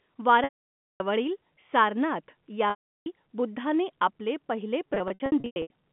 वाराणशीजवळील सारनाथ या बुद्धाने आपले पहिले प्रवचन दिले.